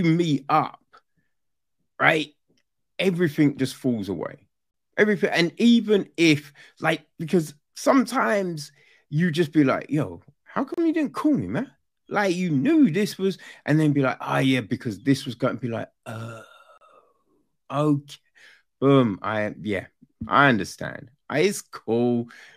meet up, right, everything just falls away. Everything, and even if, like, because sometimes you just be like, yo, how come you didn't call me, man? Like you knew this was, and then be like, oh yeah, because this was going to be like, uh, okay, boom. I yeah, I understand. Ah, it's cool.